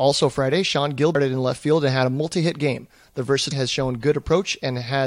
also Friday, Sean Guilbe started in left field and had a multi hit game. The versatile has shown good approach and has